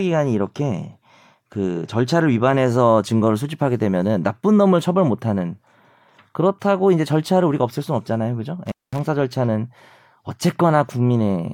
수사기관이 이렇게 그 절차를 위반해서 증거를 수집하게 되면은 나쁜 놈을 처벌 못하는 그렇다고 이제 절차를 우리가 없앨 수는 없잖아요, 그죠? 형사 절차는 어쨌거나 국민의